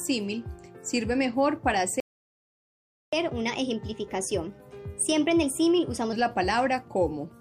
símil sirve mejor para hacer una ejemplificación. Siempre en el símil usamos la palabra como.